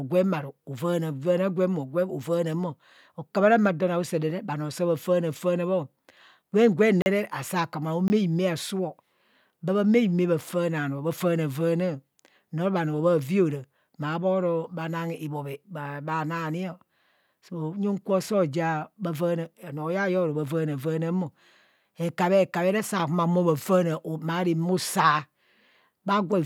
gwen avaana gwem, gwem avaana mọ, hekabha aramadom auserere re bhanoo saa bha faana faano bho gwen gwen re asaa ka ma omeime osuu bha bha meémeime bha faana anoo saa bha faana feana, ozama bhanoo bhavi ora ma bhoroo bhano ibhobhe bha na ni o, so nyeng kwo soo ja bha vaana, onro yaye ora bha vaana mo, hekabhe saa bha humo a humo bha vaana ramaa usa, bha gwe